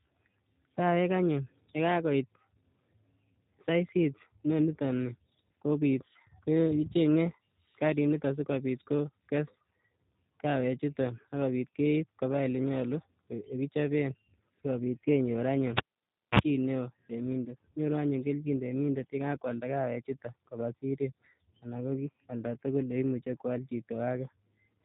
kawek anyun yekakoit saisit niton nii ko kichenge kariniton sikobit kokes kawe chuton akobit keib kobaa elee nyolu yekichoben sikobit kenyor anyun kelchin neo temindet, nyoru anyun kelchin temindet yekakwalda kawe chuton kobaa siret anan ko oldatukul oleimuche kwal chito akee.